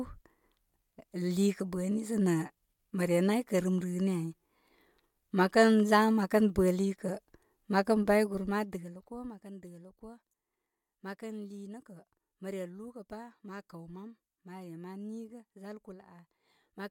liikə bəni sə nə' mə rere naykə rɨm rɨni ani mə kən za mə kən bə liikə, mə kən bay gur ma dələ ko'o' mə kən dələ kōō mə kə lii nə' kə', mə re lūūkə pa' ma kəw mam mare ma niigə, zal kulə aa mən